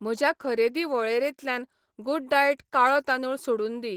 म्हज्या खरेदी वळेरेंतल्यान गुडडाएट काळो तांदूळ सोडून दी.